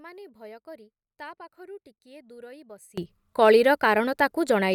ସେମାନେ ଭୟ କରି, ତା ପାଖରୁ ଟିକିଏ ଦୂରଇ ବସି, କଳିର କାରଣ ତାକୁ ଜଣାଇଲେ